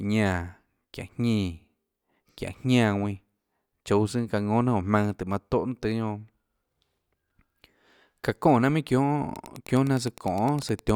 ñánã çiáhå jñínã çiáhå jñánã ðuinã chouå tsóâ çaã ðónâ jnanà óå jmaønã tùhå manã tóhå niunà tùâ guionà çaã çoè jnanà minhà çionhâ çionhâ jnanà tsøã çonê tsøã tionhâ iâ goà nionê søã tionhâ óå jmaùnã jmonå taâaa tsánâ máhå jñiánâ maønâ çóâ jnanhà mønâ lùã chúâ jnanhà jmónâ jnanhà toúnâ nionå jonã çóâ jnanhà maùnã